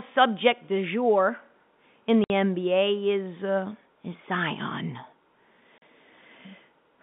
subject du jour in the NBA is, uh, is Zion